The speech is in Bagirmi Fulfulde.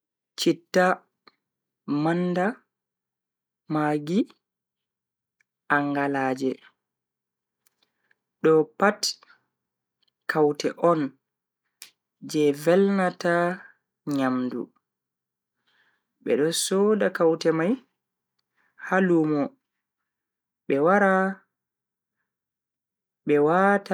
Citta, manda, maggi, angalaaje. Do pat kaute on je velnata nyamdu. Be do sooda kaute mai ha lumo be wara be wata